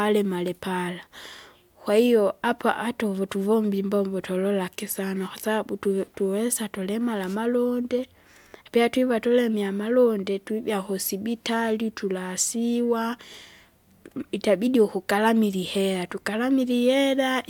nukalimale pala. Kwahiyo apoa ata uvu tuvomba imbombo tulola kisano kwasabu tuve- tuwesa tulimara amalundi, pia twiva tulemie amalundi twibia kusibitari, tulasiwa itabidi ukugalamila ihera, tugalamile ihera